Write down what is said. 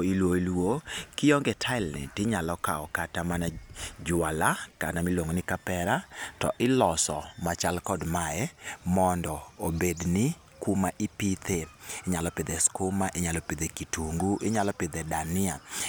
iluowo, iluowo. Kionge taelgi tinyalo kawo kata mana jwala, jwalano miluongo ni kapera to iloso machal kod mae mondo obedni kuma ipithe. Inyalo pidhe skuma, inyalo pidhe kitungu, inyalo pidhe dania,